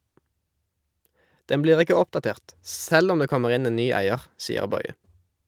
Den blir ikke oppdatert, selv om det kommer inn en ny eier, sier Boye.